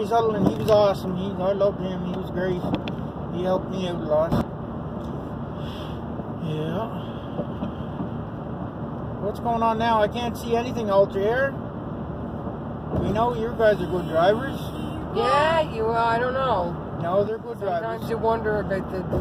Sutherland. He was awesome. He, I loved him. He was great. He helped me out a lot. Yeah. What's going on now? I can't see anything out there. We know you guys are good drivers. Yeah, you uh, I don't know. No, they're good Sometimes drivers. Sometimes you wonder about the